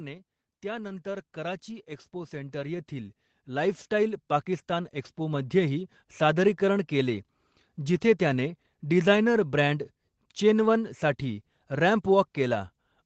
त्यानंतर Karachi expo centre येथील lifestyle Pakistan एक्स्पोमध्येही सादरीकरण केले, जिथे त्याने डिझायनर ब्रँड चेनवन साठी रॅम्प वॉक केला